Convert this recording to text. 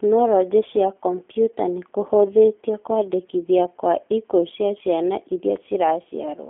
tekinoronjĩ cia kompiuta nĩ kũhũthĩtie kũandĩkithia kwa ikuũ na ciana irĩa ciaciarwo.